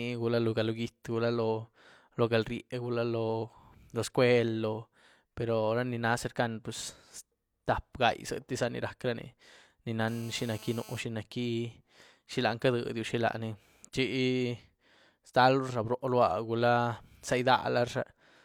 gula galogity, gula loóh galríié, gula loóh scueel loóh, pero raní náh cercan pus tap, gai, zïéti zani rac'zarani ni nán xinac'gi nuuh, xinac'gi, xilan cadiedy'u, xilanì, chi, ztalrurazha broh lúa, gula záh edá larazha,